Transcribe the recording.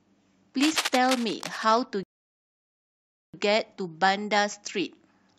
please tell me how to get to Banda Street